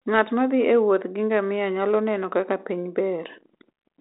Ng'at ma thi e wuoth gi ngamia nyalo neno kaka piny ber.